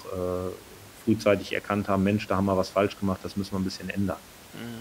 äh, frühzeitig erkannt haben, Mensch, da haben wir was falsch gemacht, das müssen wir ein bisschen ändern. Mhm.